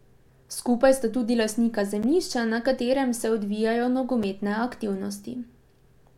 Skupaj sta tudi lastnika zemljišča, na katerem se odvijajo nogometne aktivnosti.